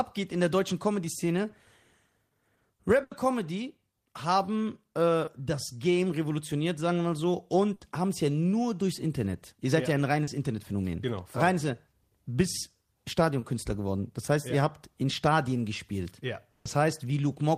abgeht in der deutschen Comedy-Szene. Rebel Comedy haben äh, das Game revolutioniert, sagen wir mal so, und haben es ja nur durchs Internet. Ihr seid ja, ja ein reines Internetphänomen. Genau. Voll. Reines äh, bis Stadionkünstler geworden. Das heißt, ja. ihr habt in Stadien gespielt. Ja. Das heißt, wie Luke